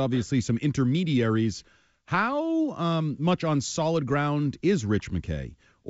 obviously some intermediaries. How um, much on solid ground is Rich McKay